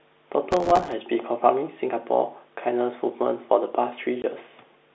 Doctor Wan has been confronting Singapore kindness movement for the past three years